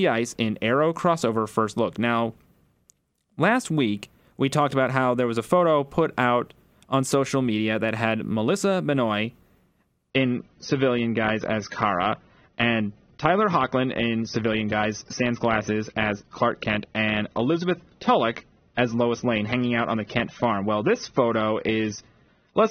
ice in Arrow crossover first look. Now, last week, we talked about how there was a photo put out on social media that had Melissa Benoist in civilian guise as Kara, and Tyler Hoechlin in Civilian Guise, Sans Glasses as Clark Kent, and Elizabeth Tulloch as Lois Lane hanging out on the Kent farm. Well, this photo is less